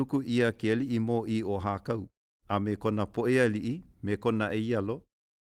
luku ia ke ali i mō i o hākau, a me kona poea li i, me kona e ialo,